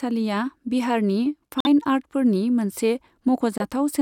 फरायसालिया बिहारनि फाइन आर्टफोरनि मोनसे मख'जाथाव